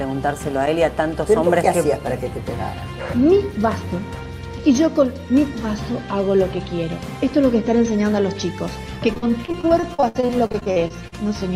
preguntárselo a él y a tantos hombres ¿qué que... hacías para que te pegara? Mi vaso. Y yo con mi vaso hago lo que quiero. Esto es lo que están enseñando a los chicos. Que con tu cuerpo haces lo que querés. No, señor,